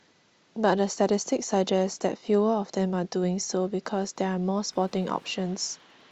but the statistics suggest that fewer of them are doing so because there are more sporting options